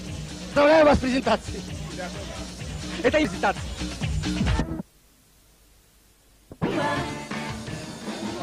Поздравляю вас с презентацией. Это и презентация.